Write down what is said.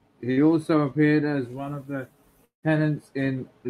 He also appeared as one of the tenants in